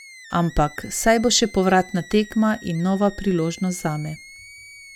Ampak, saj bo še povratna tekma in nova priložnost zame.